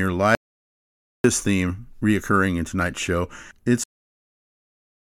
your life. this theme reoccurring in tonight's show. It's